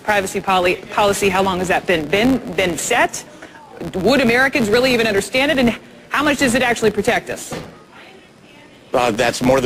privacy poly, policy, how long has that been, been, been set? would Americans really even understand it, and how much does it actually protect us? Uh, that's more